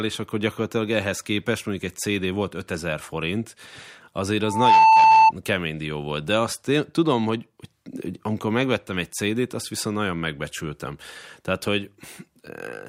és akkor gyakorlatilag ehhez képest mondjuk egy CD volt 5000 forint, azért az nagyon kemény, kemény dió volt. De azt én tudom, hogy, hogy amikor megvettem egy CD-t, azt viszont nagyon megbecsültem. Tehát, hogy eh,